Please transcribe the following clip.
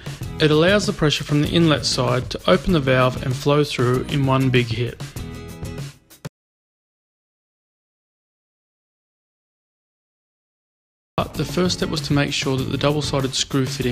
it allows the pressure from the inlet side to open the valve and flow through in one big hit. apart, the first step was to make sure that the double-sided screw fitting